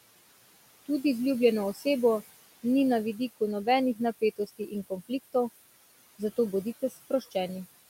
Tudi z ljubljeno osebo ni na vidiku nobenih napetosti ali konfliktov, zato bodite sproščeni.